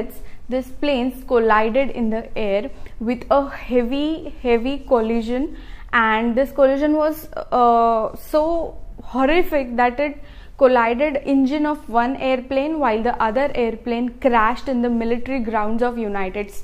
these planes collided in the air with a heavy, heavy collision and this collision was uh, so horrific that it collided engine of one airplane while the other airplane crashed in the military grounds of United